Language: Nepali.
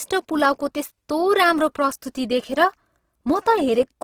पुलाउको त्यस्तो राम्रो प्रस्तुति देखेर म त हेरेको